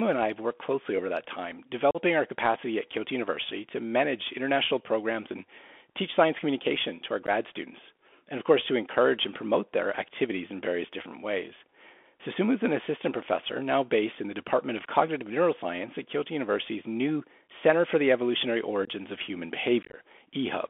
and I have worked closely over that time, developing our capacity at Kyoto University to manage international programs and teach science communication to our grad students, and of course to encourage and promote their activities in various different ways. Susumu is an assistant professor now based in the Department of Cognitive Neuroscience at Kyoto University's new Center for the Evolutionary Origins of Human Behavior, EHuB,